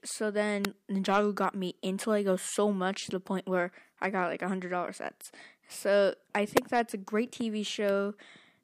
so then Ninjago got me into Lego so much to the point where I got like $100 sets. So I think that's a great TV show,